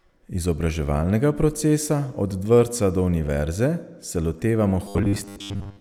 Izobraževalnega procesa od vrtca do univerze se lotevamo holistično.